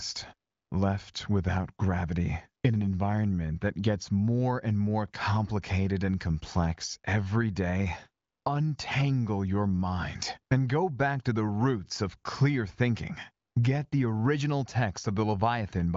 left without gravity, in an environment that gets more and more complicated and complex every day, untangle your mind and go back to the roots of clear thinking. Get the original text of The Leviathan